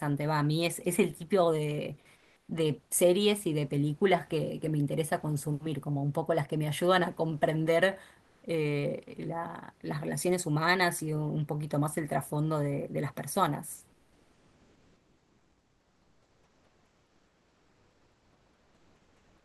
Va, a mí es, es el tipo de, de series y de películas que, que me interesa consumir, como un poco las que me ayudan a comprender eh, la- las relaciones humanas y un poquito más el trasfondo de, de las personas.